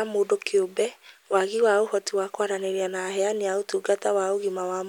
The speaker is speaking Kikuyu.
mũndũ kĩũmbe (wagi wa ũhoti wa kwaranĩria na aheani a ũtungata wa ũgima wa